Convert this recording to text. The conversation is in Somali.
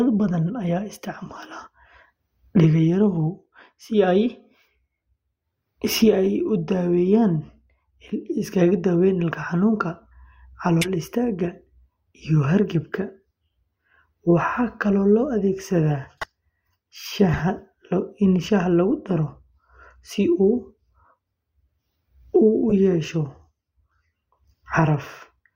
Dad badan ayaa isticmaala qaranfuulka si ay u daaweeyaan ilko xanuunka, calool istaagga, iyo hargabka. Waxaa kaloo loo adeegsadaa shaaha lagu daro si uu u ur yeesho